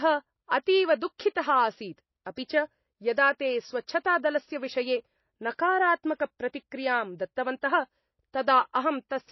अतीव दुःखितः आसीत् अपि च यदा ते स्वच्छतादलस्य विषये नकारात्मकप्रतिक्रियां दत्तवन्तः तदा अहं तस्य